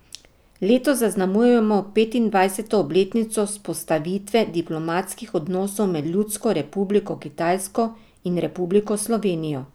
Letos zaznamujemo petindvajseto obletnico vzpostavitve diplomatskih odnosov med Ljudsko republiko Kitajsko in Republiko Slovenijo.